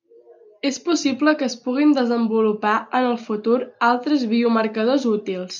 És possible que es puguin desenvolupar en el futur altres biomarcadors útils.